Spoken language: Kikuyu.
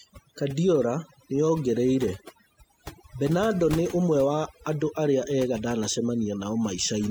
Kuardiola nĩongereire. Bernado nĩ ũmwe wa andũ arĩa ega ndanacemania nao maicainĩ